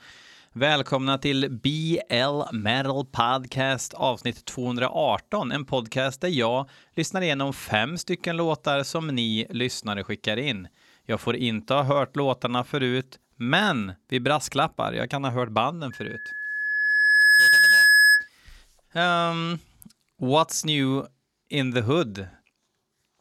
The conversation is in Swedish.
Välkomna till BL Metal Podcast avsnitt 218, en podcast där jag lyssnar igenom fem stycken låtar som ni lyssnare skickar in. Jag får inte ha hört låtarna förut, men vi brasklappar. Jag kan ha hört banden förut. Så kan det vara. Um, what's new in the hood?